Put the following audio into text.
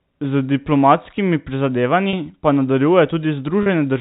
Z diplomatskimi prizadevanji pa nadaljujejo tudi Združene